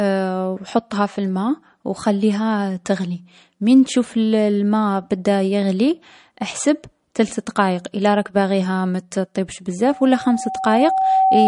و حطها في الما و خليها تغلي. من تشوف الـ الما بدا يغلي، احسب تلت دقايق إلا راك باغيها ما طيبش بزاف، و لا خمس دقايق يـ